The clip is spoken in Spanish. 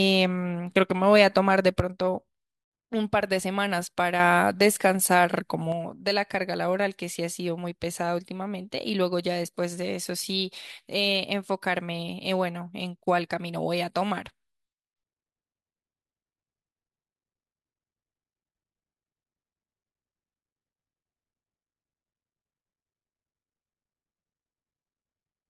em, creo que me voy a tomar de pronto un par de semanas para descansar como de la carga laboral que sí ha sido muy pesada últimamente y luego ya después de eso sí eh, enfocarme, eh, bueno, en cuál camino voy a tomar.